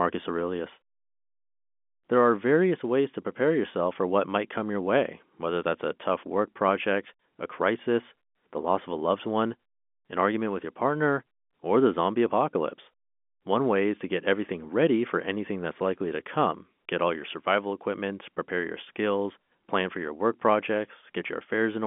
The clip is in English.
Marcus Aurelius. There are various ways to prepare yourself for what might come your way, whether that's a tough work project, a crisis, the loss of a loved one, an argument with your partner, or the zombie apocalypse. One way is to get everything ready for anything that's likely to come. Get all your survival equipment, prepare your skills, plan for your work projects, get your affairs in